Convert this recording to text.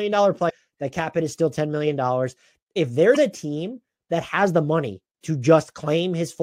million player. That cap it is still $10 million. If there's a team that has the money to just claim his full